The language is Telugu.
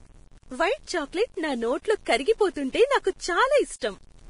వైట్ చాక్లెట్ నా నోట్లో కరిగిపోతుంటే నాకు చాలా ఇష్టం.